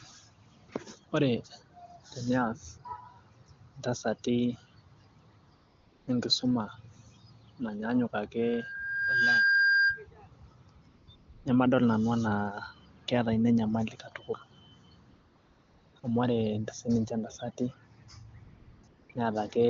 Ore teneyas intasati enkisuma nanyaanyuk ake olewa nemadol nanu enaa keeta ina enyamali katukul amu ore inta sininche intasati neeta ake